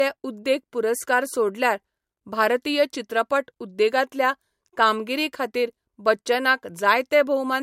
उद्देग पुरस्कार सोडल्यार भारतीय चित्रपट उद्देगांतल्या कामगिरी खातीर बच्चनाक जायते भोवमान